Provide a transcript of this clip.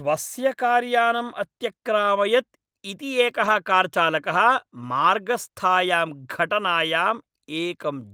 स्वस्य कार्यानम् अत्यक्रामयत् इति एकः कार्चालकः मार्गस्थायां घटनायाम् एकं